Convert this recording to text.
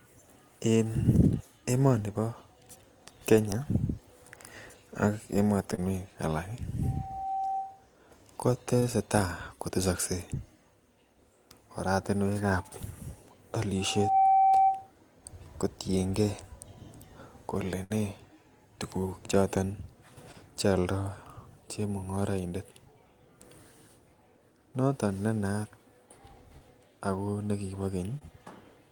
En emoni bo Kenya ak emotunwek alak kotesetai kotesoksei oratumwekab olishet kotiyengee kole nee tukuk choton cheoldo chemgoroindet. Noton naat ako nekibo kenyi